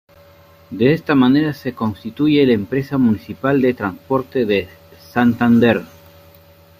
De esta manera se constituye la Empresa Municipal de Transporte de Santander.